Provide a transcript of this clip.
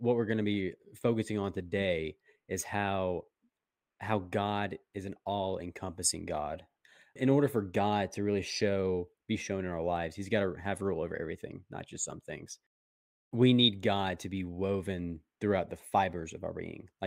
what we're going to be focusing on today is how how God is an all encompassing God in order for God to really show, be shown in our lives, He's got to have rule over everything, not just some things. We need God to be woven throughout the fibers of our being.